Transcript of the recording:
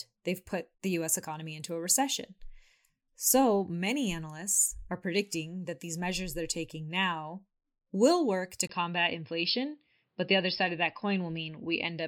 they've put the US economy into a recession. So many analysts are predicting that these measures they're taking now will work to combat inflation, but the other side of that coin will mean we end